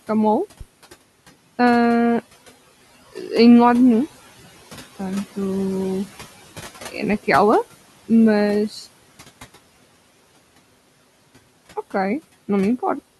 guacamole, ah, em lado nenhum, portanto é naquela, mas ok, não me importo.